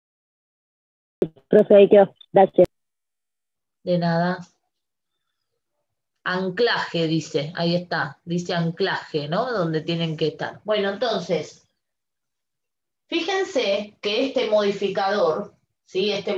De nada. Anclaje, dice. Ahí está. Dice anclaje, ¿no? Donde tienen que estar. Bueno, entonces, fíjense que este modificador, ¿sí? este